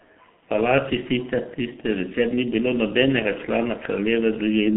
V palači sicer tisti večer ni bilo nobenega člana kraljeve družine.